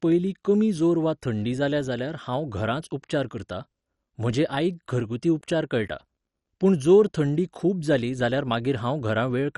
पयलीं कमी जोर वा थंडी जाल्या जाल्यार हांव घरांच उपचार करतां. म्हजे आईक घरगुती उपचार कळटा. पूण जोर थंडी खूब जाली जाल्यार मागीर हांव घरां वेळ